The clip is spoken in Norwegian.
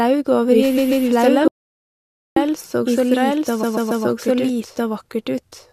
«vi flaug over Jerusalem Israel såg så lite og vakkert ut».N